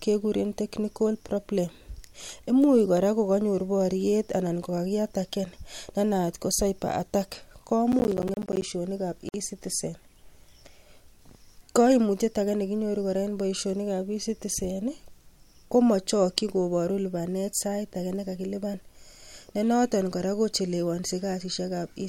kekuren technical problem imuch kora kokanyor boryet anan ko kakiataken ne naat ko cyber attack komuch ko ng'em boisionikab eCitizen. Koimutyet ake nekinyoru en boisionikab eCitizen komochokyin koboru lipanet sait ake nekakilipan nenoton kora kochelewonsi kasisiekab